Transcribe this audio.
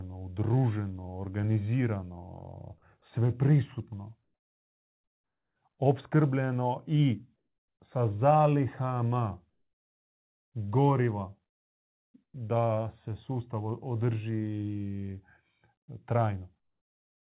udruženo, organizirano, sveprisutno, obskrbljeno i sa zalihama goriva da se sustav održi trajno.